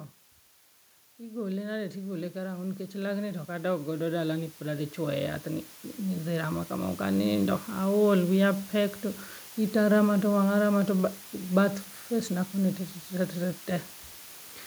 igole nade tigole karang'o nikech lag ni to ok adog go dala ni pipod adho choyo e yath ni e yamo kama ok anindo aol wiya pek to ita rama to wanga rama to bath face na kune tetetete